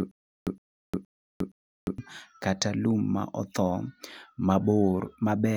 kata lum ma otho maber